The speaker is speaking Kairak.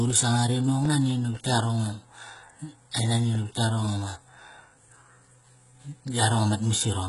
uri sangar e nong nani navat yarong ama ai nani navat yarong ama, yarong amat mas irong